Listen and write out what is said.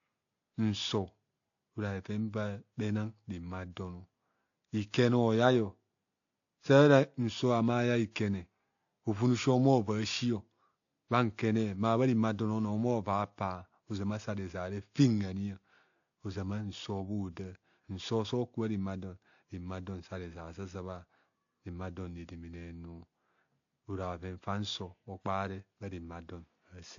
nsor ora bheben ba bhenang remadono ikene hoyai o, sara nsor ahumo mo nyai ikene bhoven aosi homa ovoi asi bha nkene mma bharemadon onoo homa oooi apa ozama sa reza re fiiiing anio ozama nsor bhohoda nsor sa oku bha remado, remadon sa rezazabha, remadon redemene henu. Ora bhoven faa nsor okpaare.